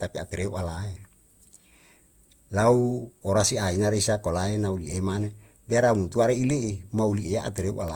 tapi akireu alae lau orasi a hina risa kolae na u li ei mane, biara umtuari i le'e mau li ea a tereu